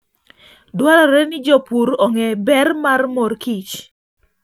Dwarore ni jopur ong'e ber mar mor kich.